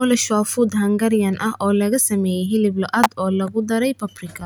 Goulash waa fuud Hungarian ah oo lagu sameeyay hilib lo'aad oo lagu daray paprika.